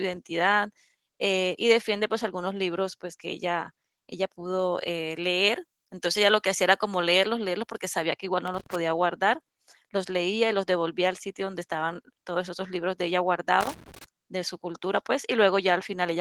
identidad, eh, y defiende, pues, algunos libros, pues, que ella ella pudo, eh, leer. Entonces, ella lo que hacía era como leerlos, leerlos, porque sabía que igual no los podía guardar. Los leía y los devolvía al sitio donde estaban todos esos libros de ella guardado, de su cultura, pues, y luego ya al final ella